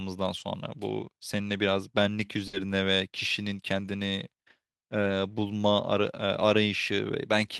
sonra. Bu seninle biraz benlik üzerine ve kişinin kendini e, bulma ar- e, arayışı ve ben